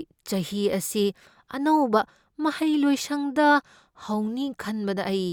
ꯆꯥꯍꯤ ꯑꯁꯤ ꯑꯅꯧꯕ ꯃꯍꯩꯂꯣꯏꯁꯪꯗ ꯍꯧꯅꯤ ꯈꯟꯕꯗ ꯑꯩ